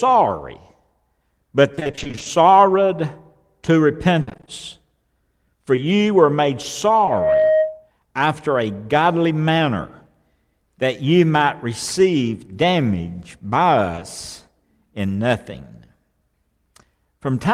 sorry, but that you sorrowed to repentance. For you were made sorry after a godly manner, that you might receive damage by us in nothing. From time